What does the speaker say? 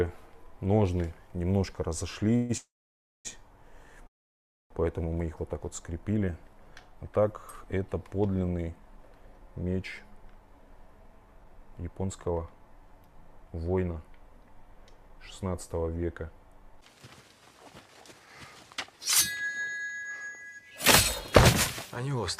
ножны немножко разошлись, поэтому мы их вот так вот скрепили. А так это подлинный меч японского воина 16 века. Они острые.